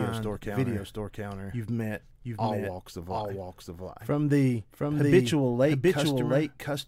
behind the video store counter, you've met all walks of life. From the habitual late